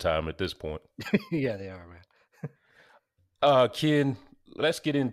at this point. yeah, they are, man. uh, Ken, let's get